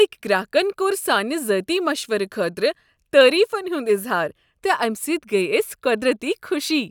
أکۍ گراكن كوٚر سانہ ذٲتی مشورٕ خٲطرٕ تعریفن ہُنٛد اظہار تہٕ امہ سۭتۍ گٔیہ اسہ قۄدرتی خوشی۔